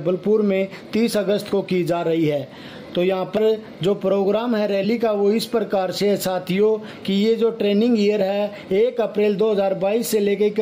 जबलपुर में 30 अगस्त को की जा रही है तो यहाँ पर जो प्रोग्राम है रैली का वो इस प्रकार से है साथियों कि ये जो ट्रेनिंग ईयर है एक अप्रैल 2022 से लेकर